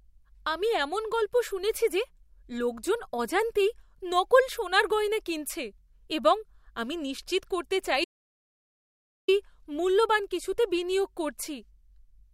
আমি এমন গল্প শুনেছি যে লোকজন অজান্তেই নকল সোনার গয়না কিনছে এবং আমি নিশ্চিত করতে চাই সত্যিই মূল্যবান কিছুতে বিনিয়োগ করছি।